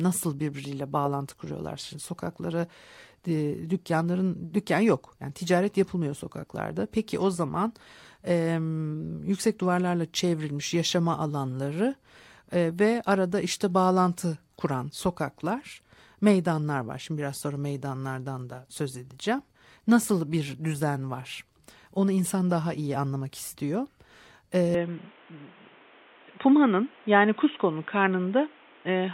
Nasıl birbiriyle bağlantı kuruyorlar şimdi sokaklara e, dükkanların dükkan yok. Yani ticaret yapılmıyor sokaklarda. Peki o zaman e, yüksek duvarlarla çevrilmiş yaşama alanları e, ve arada işte bağlantı kuran sokaklar, meydanlar var. Şimdi biraz sonra meydanlardan da söz edeceğim. Nasıl bir düzen var? Onu insan daha iyi anlamak istiyor. E, Puma'nın yani Cusco'nun karnında e,